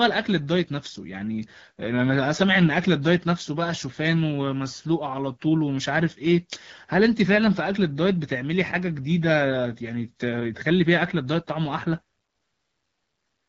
بقى لاكل الدايت نفسه يعني انا سامع ان اكل الدايت نفسه بقى شوفان ومسلوق على طول ومش عارف ايه هل انت فعلا في اكل الدايت بتعملي حاجة جديدة يعني ت- تخلي بيها اكل الدايت طعمه احلى